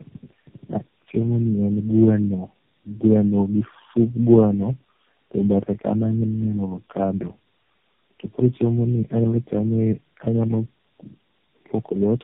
chiemo ni en gweno, gweno gi sub gweno to bathe kanyo aneno ovakado. To ko chiemo ni anya chame, anyalo luoko lweta